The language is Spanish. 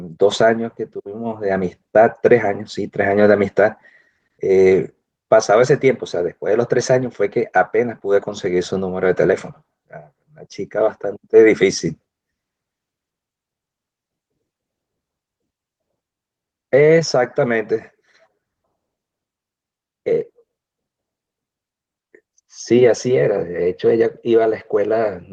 dos años que tuvimos de amistad, tres años, sí, tres años de amistad, eh, pasaba ese tiempo, o sea, después de los tres años fue que apenas pude conseguir su número de teléfono. Ah, Una chica bastante difícil. Exactamente. Eh, sí, así era. De hecho, ella iba a la escuela